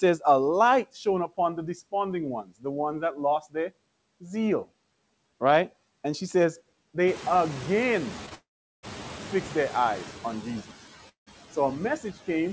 says, a light shone upon the desponding ones, the ones that lost their zeal, right? And she says, they again fixed their eyes on Jesus. So a message came